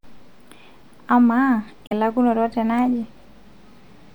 amaa elakunoto tenaaji?